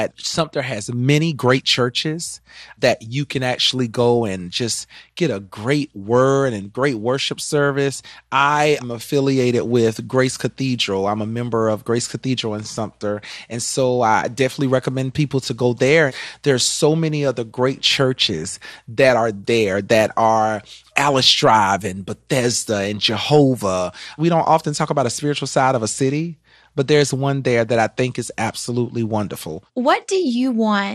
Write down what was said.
Sumter has many great churches that you can actually go and just get a great word and great worship service. I am affiliated with Grace Cathedral. I'm a member of Grace Cathedral in Sumter. And so I definitely recommend people to go there. There's so many other great churches that are there that are Alice Drive and Bethesda and Jehovah. We don't often talk about a spiritual side of a city but there's one there that I think is absolutely wonderful. What do you want